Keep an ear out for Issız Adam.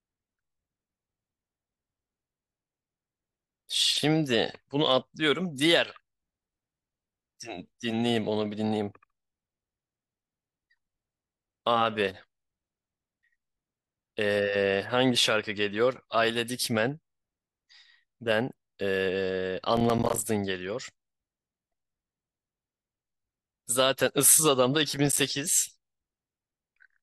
Şimdi bunu atlıyorum. Diğer din- dinleyeyim onu bir dinleyeyim. Abi Ee, hangi şarkı geliyor? Aile Dikmen'den ee, Anlamazdın geliyor. Zaten Issız Adam da 2008,